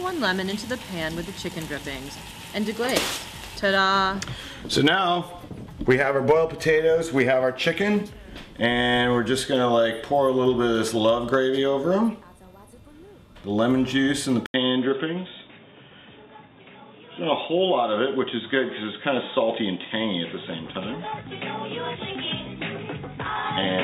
one lemon into the pan with the chicken drippings and deglaze. Ta-da! So now we have our boiled potatoes, we have our chicken, and we're just gonna like pour a little bit of this love gravy over them. The lemon juice and the pan drippings. There's not a whole lot of it, which is good because it's kind of salty and tangy at the same time. And